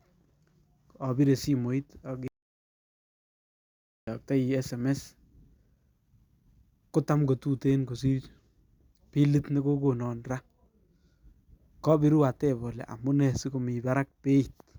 abire simoit ak ayaktai sms[cs kotam kotuten kosir bilit ne kogonan ra. Kabiru atep ale amune sigomi barak beit?